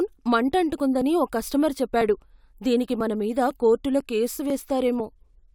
మంటంటుకుందని ఓ కస్టమర్ చెప్పాడు. దీనికి మన మీద కోర్టులో కేసు వేస్తారేమో.